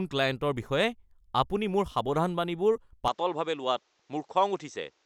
ক্লায়েণ্টৰ বিষয়ে আপুনি মোৰ সাৱধানবাণীবোৰ পাতলভাৱে লোৱাত মোৰ খং উঠিছে।